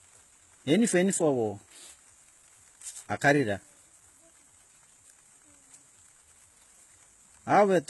enifo - enifo awo akarira aweto